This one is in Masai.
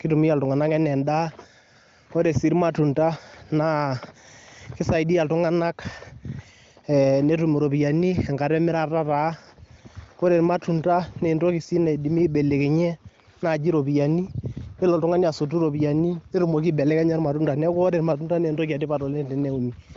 keitumiya ltunganak enaa endaa, ore sii ilmatunda naa keisaidiya ltunganak netum iropiyiani enkata emirata taa, kore ilmatunda nee entoki si naidimi eibelekenyie naaji ropiyiani, nelo ltungani asotu ropiyiani netumoki aibelekenya lmatunda, neaku ore lmatunda nee entoki etipat oleng teneuni.